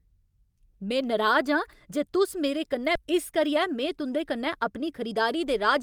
में नराज आं जे तुस मेरे कन्नै इस करियै में तुं'दे कन्नै अपनी खरीदारी दे राज